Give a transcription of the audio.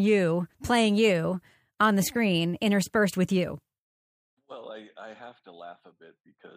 you playing you on the screen, interspersed with you? Well, I, I have to laugh a bit because